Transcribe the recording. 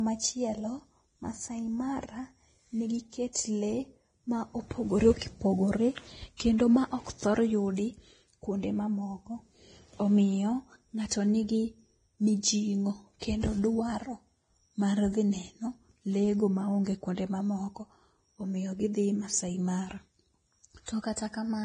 machielo, Maasai Mara nigi kit le ma opogore opogore, kendo ma ok thor yudi kuonde mamoko. Omiyo ng'ato nigi mijing'o kendo dwaro mar dhi neno le go maonge kuonde mamoko, omiyo gidhi Maasai Mara. To kata kamano,